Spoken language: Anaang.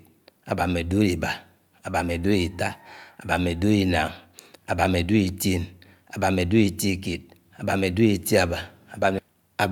abáa-mé-duólóibá, abáa-mé-duólóitá, abáa-mé-duólóináng, abáa-mé-duólóitión, abáa-mé-duólóitiókéed, abáa-mé-duólóitiaba,